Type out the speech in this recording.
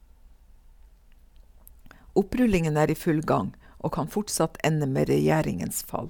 Opprullingen er i full gang, og kan fortsatt ende med regjeringens fall.